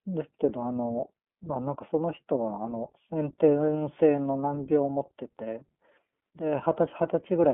ですけど、あの、まあ、なんかその人は、あの、先天性の難病を持ってて、で、二十歳、二十歳ぐら